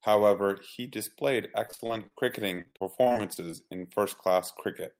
However, he displayed excellent cricketing performances in first-class cricket.